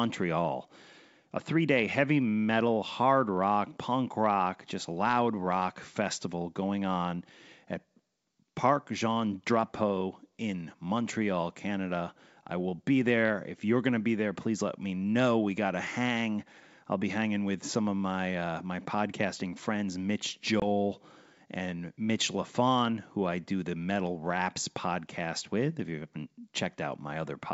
Montreal, a three day heavy metal, hard rock, punk rock, just loud rock festival going on at Parc Jean Drapeau in Montreal, Canada. I will be there. If you're going to be there, please let me know. We got to hang. I'll be hanging with some of my uh, my podcasting friends, Mitch Joel and Mitch Lafon, who I do the Metal Raps podcast with. If you haven't checked out my other